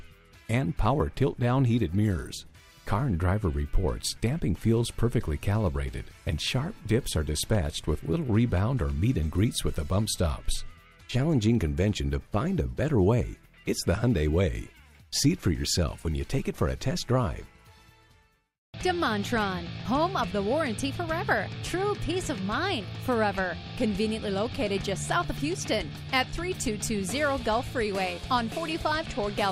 and power tilt-down heated mirrors. Car and driver reports damping feels perfectly calibrated, and sharp dips are dispatched with little rebound or meet and greets with the bump stops. Challenging convention to find a better way. It's the Hyundai way. See it for yourself when you take it for a test drive. DeMontrond, home of the warranty forever. True peace of mind forever. Conveniently located just south of Houston at 3220 Gulf Freeway on 45 toward